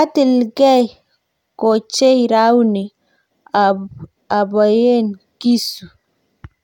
katilgei koeche rauni aboiaien kisu